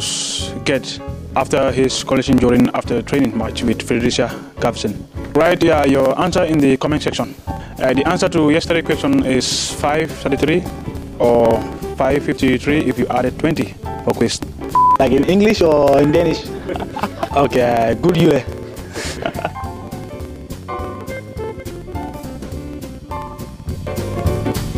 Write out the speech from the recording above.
Manus get after his collision during after training match with Fredericia Gavison? Write yeah, your answer in the comment section. Uh, the answer to yesterday's question is 533 or 553 if you added 20 for quiz. Like in English or in Danish? okay, good yule.